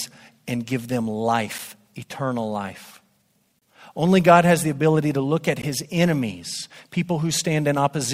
and give them life, eternal life. Only God has the ability to look at his enemies, people who stand in opposition